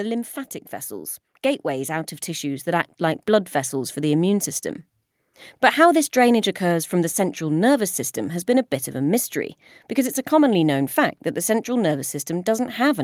lymphatic vessels, gateways out of tissues that act like blood vessels for the immune system. But how this drainage occurs from the central nervous system has been a bit of a mystery, because it's a commonly known fact that the central nervous system doesn't have